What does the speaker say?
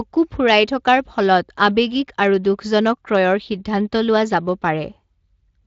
চকু ফুৰাই থকাৰ ফলত আৱেগিক আৰু দুঃখজনক ক্ৰয়ৰ সিদ্ধান্ত লোৱা যাব পাৰে।